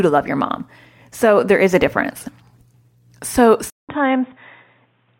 to love your mom. So there is a difference. So sometimes